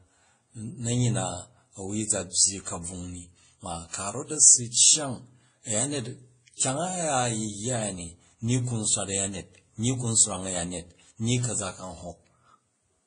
na̱ngyi na a wui za byyi ka̱bvurg ni. Ma̱ ku̱ a rot a̱ssi u̱ cyang, a̱ yanye, kyang u̱ya a yiyya̱ ni, ni ku n smail a̱ a̱yanget ni ku n swrang ayanyeti ni ka̱za ka n hok.